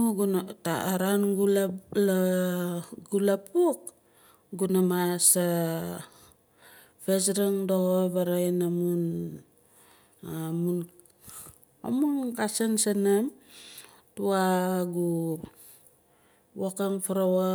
gu lapuk guna mas fezaring doxo aring amun amun cousin sunum tuwa gu wokim farawak